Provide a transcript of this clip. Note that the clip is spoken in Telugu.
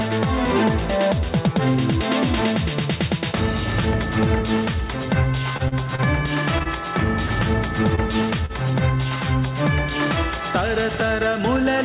తరతరములలో